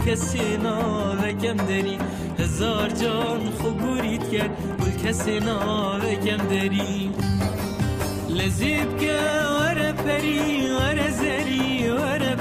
کسی نالکم داری هزار جان خوبوریت کن بل کسی نالکم دری زیب که ور پری ور زری ور